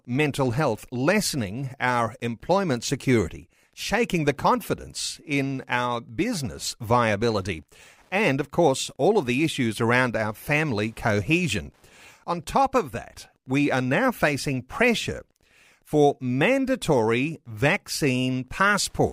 mental health, lessening our employment security, shaking the confidence in our business viability, and of course, all of the issues around our family cohesion. On top of that, we are now facing pressure for mandatory vaccine passports